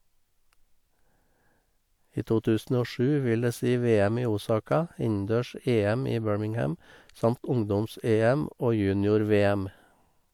I 2007 vil det si VM i Osaka , innendørs-EM i Birmingham, samt ungdoms-EM og junior-VM.